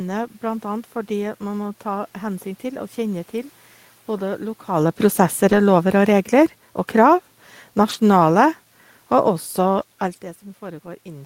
blant annet fordi at man må ta hensyn til og kjenne til både lokale prosesser og lover og regler og krav, nasjonale, og også alt det som foregår innenfor